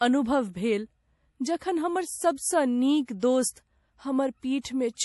अनुभव भेल जखन हमर सभसँ नीक दोस्त हमर पीठमे